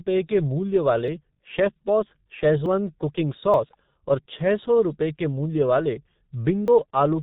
रुपये के मूल्य वाले शेफ़बॉस शेज़वान कुकिंग सॉस और छः सौ रूपये के मूल्य वाले बिंगो आलू